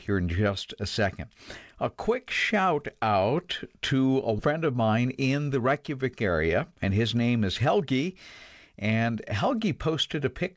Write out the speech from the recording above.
here in just a second. A quick shout out to a friend of mine in the Reykjavik area, and his name is Helgi. And Helgi posted a